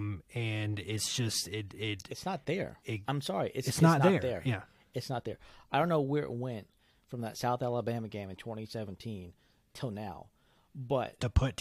and it's just it it it's not there it, i'm sorry it's, it's, it's not, not there. there. yeah it's not there i don't know where it went from that south alabama game in 2017 till now but to put